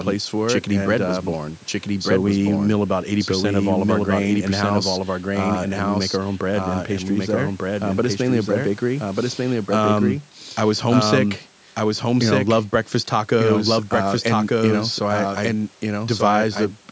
place for it, and um, chickadee bread was born. So we mill about 80% of all of our grain in house uh, and we make our own bread and pastries there. Uh, but it's mainly a bread bakery. Um, I was homesick, you know, love breakfast tacos. Uh, and, you know, so I, I